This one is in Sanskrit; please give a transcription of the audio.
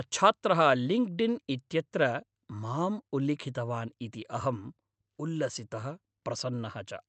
छात्रः लिङ्क्डिन् इत्यत्र माम् उल्लिखितवान् इति अहम् उल्लसितः प्रसन्नः च